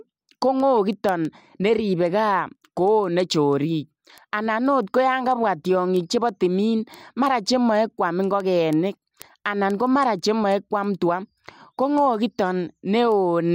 ko ngongiik yaan neribei gaah koone choriik anan akoot ko yaan kabwa tiangiik chebo tumiin ,mara cheame kwaam ingogenik anan mara komachei kwaam tua ko ngongiik taan ne onei